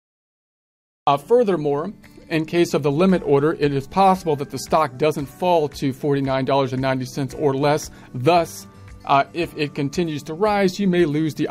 Uh, furthermore, in case of the limit order, it is possible that the stock doesn't fall to $49.90 or less. Thus, uh, if it continues to rise, you may lose the